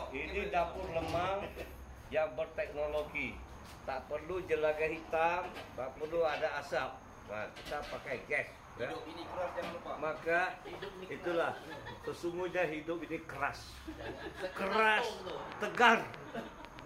ini dapur lemang yang berteknologi tak perlu jelaga hitam tak perlu ada asap nah kita pakai gas ya. hidup ini keras jangan lupa maka itulah sesungguhnya hidup ini keras keras tegar